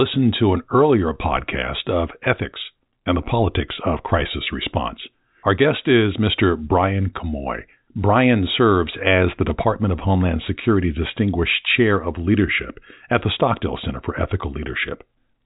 listen to an earlier podcast of Ethics and the Politics of Crisis Response. Our guest is Mr. Brian Kamoie. Brian serves as the Department of Homeland Security Distinguished Chair of Leadership at the Stockdale Center for Ethical Leadership.